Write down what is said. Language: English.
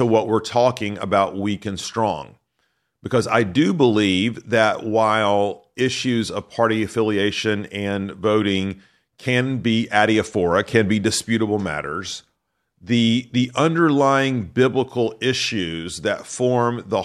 what we're talking about weak and strong. Because I do believe that while issues of party affiliation and voting can be adiaphora, can be disputable matters, the the underlying biblical issues that form the